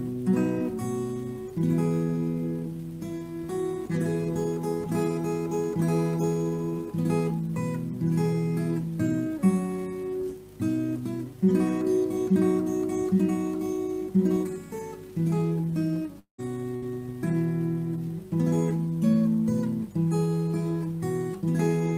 Thank you.